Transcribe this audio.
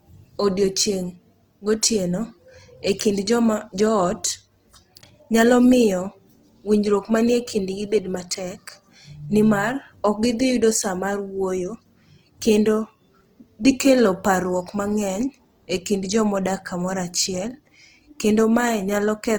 odiochieng' gotieno e kind joot nyalo miyo winjruok manie kindgi bed matek, nimar ok gidhi yudo sa mar wuoyo kendo dhikelo parruok mang'eny e kind jomodak kamoro achiel kendo mae nyalo